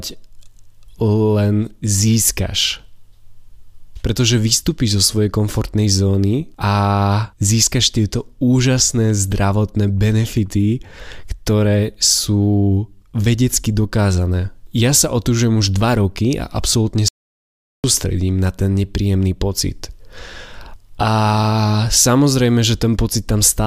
len získaš pretože vystúpiš zo svojej komfortnej zóny a získaš tieto úžasné zdravotné benefity, ktoré sú vedecky dokázané. Ja sa otužujem už 2 roky a absolútne nesústredím na ten nepríjemný pocit. A samozrejme, že ten pocit tam stále